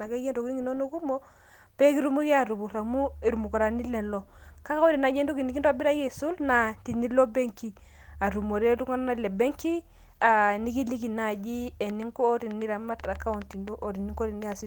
inonok oo CS[pin]CS naa irmukurani lelo, kake ore naji entoki nekintobiraki aisul naa tenilo embenki atumore iltung'anak le mbenki nekiliki naaji eninko teniramat CS[account]CS oo teniyasishore.